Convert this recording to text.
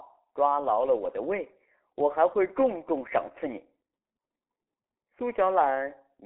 抓牢了我的胃。我还会重重赏赐你。苏小懒